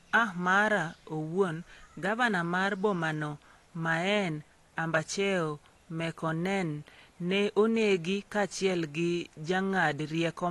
Ahmara owuon, gavana mar bomano maen Ambachew Mekonnen ne onegi kaachiel gi jang'ad rieko